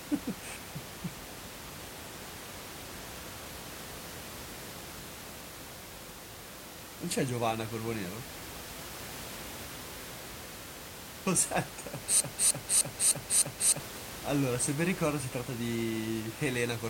Non c'è Giovanna Corbonero? Aspetta. allora, se ben ricordo, si tratta di Elena